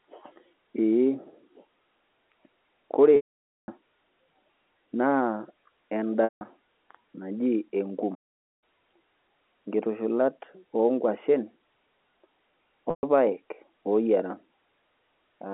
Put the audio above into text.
Ee koree na endaa, naji enkum nkitushulat onkuashen orpaek oyiara